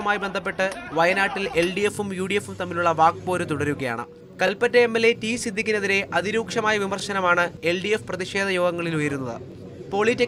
ബന്ധപ്പെട്ട് വയനാട്ടിൽ L D എഫും യു ഡി എഫും തമ്മിലുള്ള വാക്പോര് തുടരുകയാണ് Kalpetta M L A T സിദ്ദിഖിനെതിരെ അതിരൂക്ഷമായ വിമർശനമാണ് എൽ ഡി എഫ് പ്രതിഷേധ യോഗങ്ങളിൽ ഉയരുന്നത് പോളിടെക്നിക്കിലെ